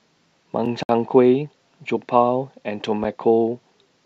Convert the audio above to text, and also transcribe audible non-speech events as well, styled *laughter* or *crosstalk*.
Makchang Gui Jokbal and Tamago *unintelligible*